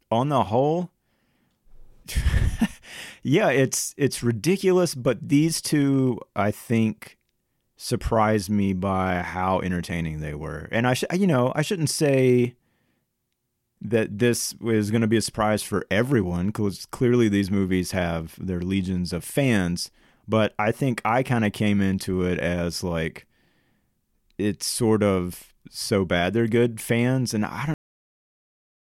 on the whole, yeah, it's it's ridiculous. But these two, I think, surprised me by how entertaining they were. And I, sh- you know, I shouldn't say that this is going to be a surprise for everyone because clearly these movies have their legions of fans. But I think I kind of came into it as like it's sort of so bad they're good fans and i don't